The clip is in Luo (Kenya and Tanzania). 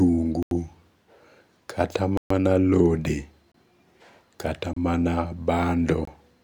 otungu, katamana alode kata mana bando